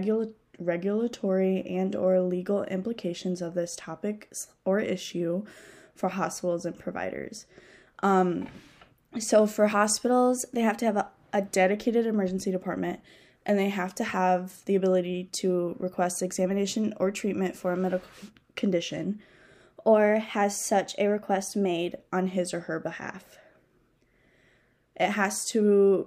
regulatory and or legal implications of this topic or issue for hospitals and providers? Um, so, for hospitals, they have to have a a dedicated emergency department and they have to have the ability to request examination or treatment for a medical condition or has such a request made on his or her behalf. It has to